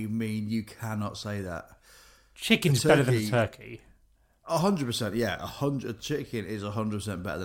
mean, you cannot say that. Chicken's turkey, better than a turkey. hundred percent, yeah. A hundred chicken is hundred percent better than